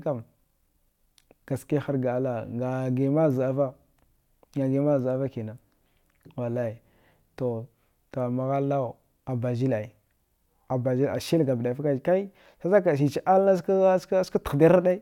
hinakam gaskiya harga allah nga giɗa maɗ zɗava ngagiɗa maɗ zɗava kina, walli to amma halna abazil ai abazil a syal gabɗaifakai chachamka syach-alna ksa tahdi raɗai